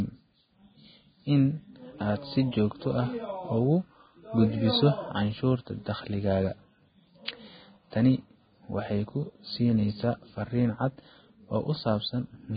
in aad si joogto ah ugu soo gudbiso canshuurtaada dakhliga. Tani waxay ku siineysaa fariin cad oo ku saabsan